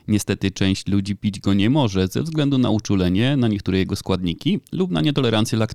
Niestety część ludzi pić go nie może ze względu na uczulenie na niektóre jego składniki lub na nietolerancję